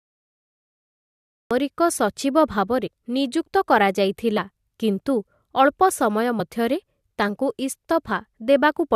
ସାମରିକ ସଚିବ ଭାବରେ ନିଯୁକ୍ତ କରାଯାଇଥିଲା କିନ୍ତୁ ଅଳ୍ପ ସମୟ ମଧ୍ୟରେ ତାଙ୍କୁ ଇସ୍ତଫା ଦେବାକୁ